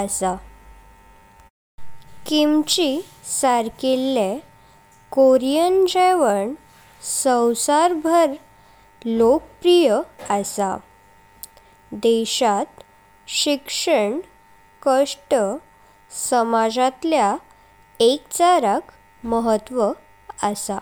असा। किमची सारकिले कोरियन जेवण सवसार भार लोकप्रिय असा। देशांत शिक्षण, कष्ट, समाजतल्या एकचारक महत्व असा।